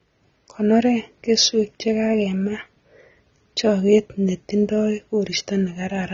Konore keswek che kakema chogeet ne tindoi koristo nekararan